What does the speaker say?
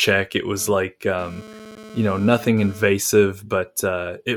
check. It was like, um, you know, nothing invasive, but uh, it